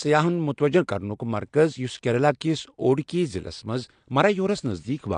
سیاحَن متوجہ کرنُک مرکَز یُس کیرالہ کس اڈوکی ضلعَس منٛز مرایورَس نزدیٖک